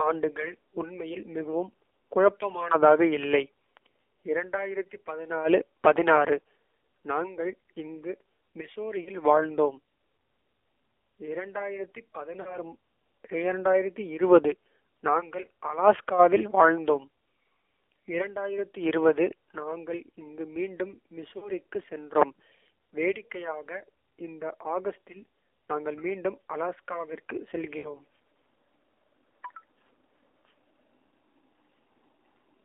தனிப்பட்ட. அனுபவங்களோ உடல்நிலையோ இல்லை.